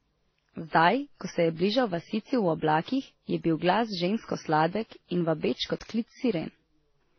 Zdaj, ko se je bližal vasici v oblakih, je bil glas žensko sladek in vabeč kot klic Siren.